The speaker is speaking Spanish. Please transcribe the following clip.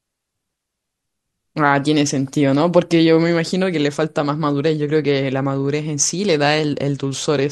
Ah, tiene sentido, ¿no? Porque yo me imagino que le falta más madurez. Yo creo que la madurez en sí le da el, el dulzor